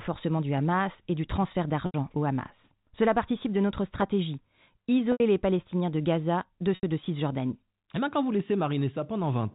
renforcement du Hamas et du transfert d'argent au Hamas. Cela participe de notre stratégie, isoler les Palestiniens de Gaza de ceux de Cisjordanie. Et eh bien quand vous laissez mariner ça pendant 20